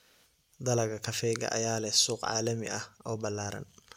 Dalagga kafeega ayaa leh suuq caalami ah oo ballaaran.